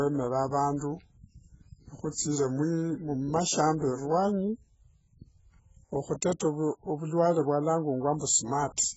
nakhwemera avandu nikhuthire mumashamba ruanyi, okhuteta ovulware vhwalangamgwa smart.